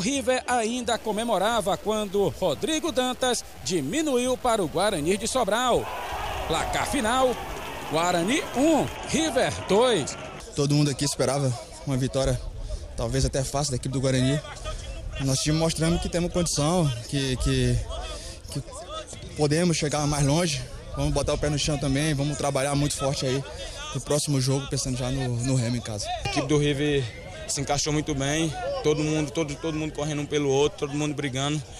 River ainda comemorava quando Rodrigo Dantas diminuiu para o Guarani de Sobral. Placar final: Guarani 1, River 2. Todo mundo aqui esperava uma vitória, talvez até fácil, da equipe do Guarani nosso time mostrando que temos condição, que, que, que podemos chegar mais longe. Vamos botar o pé no chão também, vamos trabalhar muito forte aí no próximo jogo, pensando já no, no Remo em casa. A equipe do River se encaixou muito bem, todo mundo, todo, todo mundo correndo um pelo outro, todo mundo brigando.